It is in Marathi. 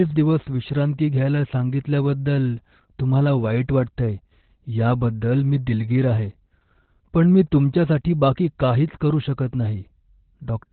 दिवस विश्रांती घ्यायला सांगितल्याबद्दल तुम्हाला वाईट वाटतंय याबद्दल मी दिलगीर आहे, पण मी तुमच्यासाठी बाकी काहीच करू शकत नाही.